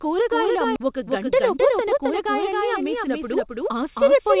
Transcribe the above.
కూరగాయలు అమ్మే ఒక గంటలోపు తన కూరగాయలన్నీ అమ్మేసినప్పుడు ఆశ్చర్యపోయాడు.